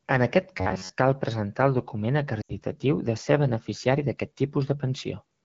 En aquest cas cal presentar el document acreditatiu de ser beneficiari d'aquest tipus de pensió.